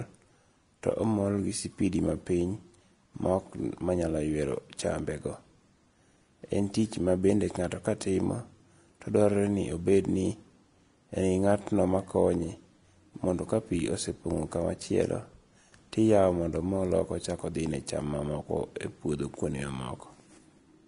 to omol gi sipidi mapiny ma ok ma nyalo ywero chambe go . En tich ma bende ngato ka timo, to dwarore ni obed gi ng'atno ma konye mondo ka pii osepong'o kuma chielo tiyawo mondo omol ok ochak odhi ne cham mamoko e puodho kuond mamoko.